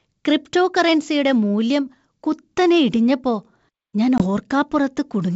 ക്രിപ്‌റ്റോകറൻസിയുടെ മൂല്യം കുത്തനെ ഇടിഞ്ഞപ്പോ, ഞാൻ ഓര്‍ക്കാപ്പുറത്ത് കുടുങ്ങി.